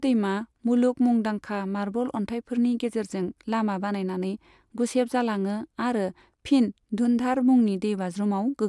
दैमा, मुलुग मुंदांखा मार्बल अनथाइफोरनि गेजेरजों लामा बानायनानै गुसेब जालाङो आरो फिन धुन्धार मुंनि दैबाज्रुमाव